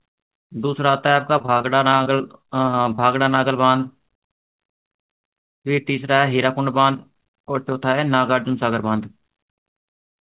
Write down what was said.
दूसरा आता है आपका भागड़ा नागल अ, भागड़ा नागल बांध फिर तीसरा है हीराकुंड बांध और चौथा है नागार्जुन सागर बांध